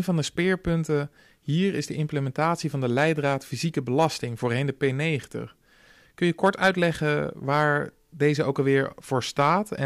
van de speerpunten hier is de implementatie van de leidraad fysieke belasting, voorheen de P90. Kun je kort uitleggen waar deze ook alweer voor staat